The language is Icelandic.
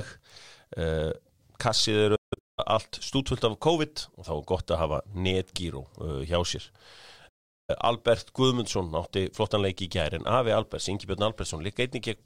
kassið eru auðvitað allt stútvöld af COVID og þá er gott að hafa netgíru uh, hjá sér uh, Albert Guðmundsson átti flottanleiki í gæri en Afi Albers, Ingi Björn Albersson líka einnig gegn